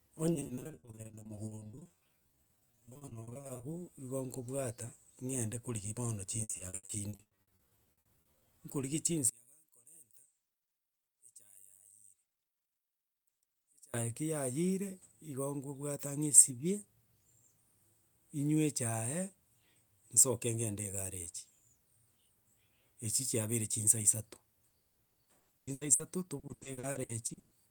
onye nare kogenda mogondo, bono iga abwo, igo nkobwata ng'ende korigia bono chinsiaga chinde. Nkorigia chinsiaga nkorenta, echaye yayiire, echaye ki yayiire, igo nkobwata ng'esibie, inywe echaye, nsoke ng'ende egareji, echi chiabeire chinsa isato, chinsa isato tobute egareji,